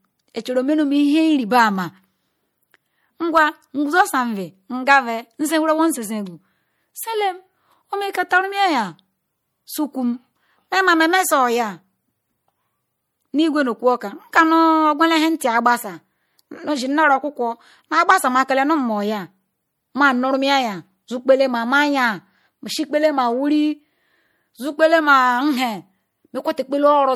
bechoru omenu iheiribama ngwa nguzo sambi nyekave nsiwuru owo-nsisi nsile omekataru vumuyiawan sukum nma ma-me-suohia nu Igwe nu oku-okar, nkanu ogwala nhenti agbasa nu agbasamakele nu nmuolia nmam nu Rumeyawan sukwole ma-mayia sikole ma wuri sukole ma-nhe mekwatukole ma-oro